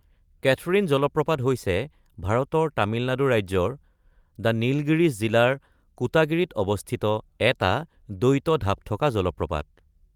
Catherine জলপ্ৰপাত হৈছে ভাৰতৰ তামিলনাডু ৰাজ্যৰ দ্য নীলগিৰিছ জিলাৰ কোটাগিৰিত অৱস্থিত এটা দ্বৈত ঢাপ থকা জলপ্ৰপাত।